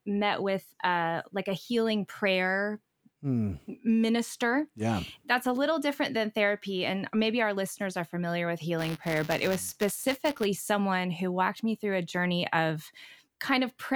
met with uh, like a healing prayer Mm. minister. Yeah. That's a little different than therapy. And maybe our listeners are familiar with healing prayer, but it was hmm. specifically someone who walked me through a journey of kind of